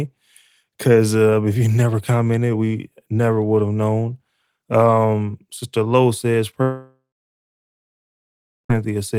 Because uh, um, if you never commented, we never would have known. Um, Sister Lowe says, Praise Cynthia says,